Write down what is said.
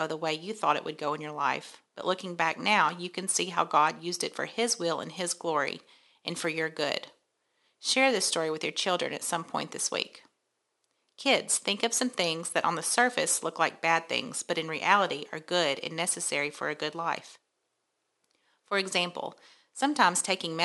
the way you thought it would go in your life, but looking back now, you can see how God used it for His will and His glory and for your good. Share this story with your children at some point this week. Kids, think of some things that on the surface look like bad things, but in reality are good and necessary for a good life. For example, sometimes taking